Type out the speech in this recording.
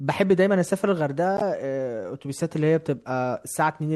بحب دايما اسافر الغردقه آه، اتوبيسات اللي هي بتبقى الساعه 2